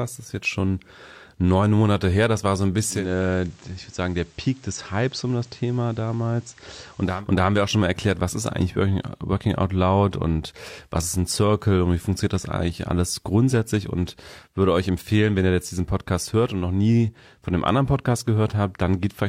das ist jetzt schon neun Monate her. Das war so ein bisschen, äh, ich würde sagen, der Peak des Hypes um das Thema damals. Und da haben wir auch schon mal erklärt, was ist eigentlich Working, Working Out Loud und was ist ein Circle und wie funktioniert das eigentlich alles grundsätzlich. Und würde euch empfehlen, wenn ihr jetzt diesen Podcast hört und noch nie von dem anderen Podcast gehört habt, dann geht vielleicht